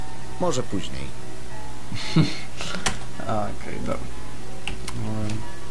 Może później. Okej, okay, dobra. Mm.